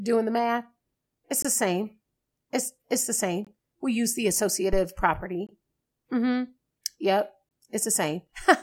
doing the math? It's the same. It's it's the same. We use the associative property. Mm-hmm. Yep. It's the same.